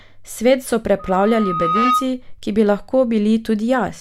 Svet so preplavljali begunci, ki bi lahko bili tudi jaz.